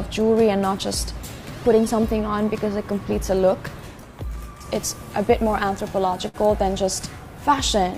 jewelry and not just putting something on because it completes a look. It's a bit more anthropological than just fashion.